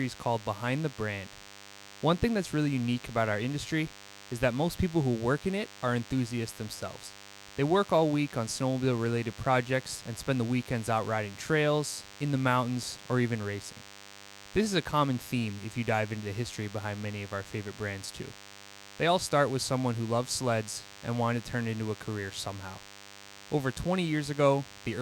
called Behind the Brand. One thing that's really unique about our industry is that most people who work in it are enthusiasts themselves. They work all week on snowmobile related projects and spend the weekends out riding trails, in the mountains, or even racing. This is a common theme if you dive into the history behind many of our favorite brands, too. They all start with someone who loves sleds and wanted to turn it into a career somehow. Over 20 years ago, the